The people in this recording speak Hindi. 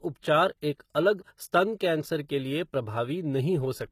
उपचार एक अलग स्तन कैंसर के लिए प्रभावी नहीं हो सकता